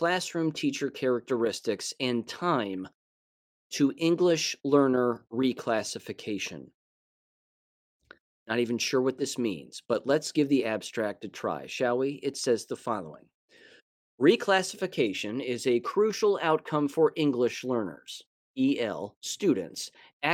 Classroom Teacher Characteristics and Time to English Learner Reclassification. Not even sure what this means, but let's give the abstract a try, shall we? It says the following Reclassification is a crucial outcome for English learners, EL, students,